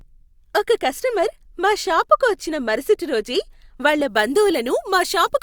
ఒక కస్టమర్ మా షాపుకి వచ్చిన మరుసటి రోజే వాళ్ళ బంధువులను మా షాపుకి